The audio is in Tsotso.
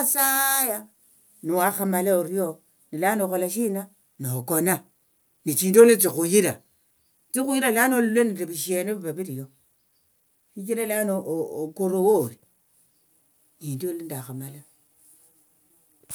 wakhasaaaya nuwakhamala orio nilano okhola shina nokona nitsindolo tsikhuhira tsikhuhira lano olole nende evishieno viva viliyo shichira lano okorwa woli nindio lundakhamala.